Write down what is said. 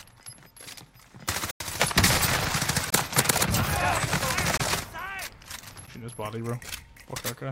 Shooting his body, bro. Fuck that guy.